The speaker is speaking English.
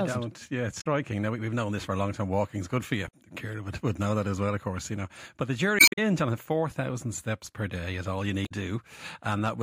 don't. Yeah, it's striking. Now, we, have known this for a long time. Walking's good for you. Ciara would, would know that as well, of course, you know. But the jury's in, John, 4,000 steps per day is all you need do. And that